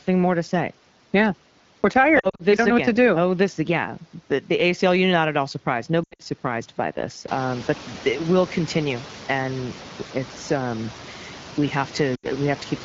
nothing more to say. Yeah. We're tired. Oh, this we don't again. know what to do. Oh, this yeah. The, the ACLU not at all surprised. Nobody's surprised by this. Um, but it will continue, and it's um, we have to we have to keep